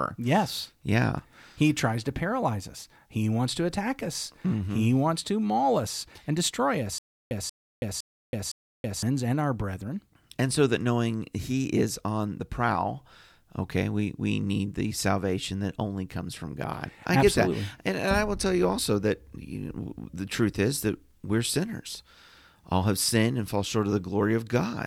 Yes. Yeah. He tries to paralyze us. He wants to attack us. Mm-hmm. He wants to maul us and destroy us friends and our brethren. And so that knowing he is on the prowl, okay, we, we need the salvation that only comes from God. I Absolutely. get that. And, and I will tell you also that you know, the truth is that we're sinners all have sinned and fall short of the glory of God.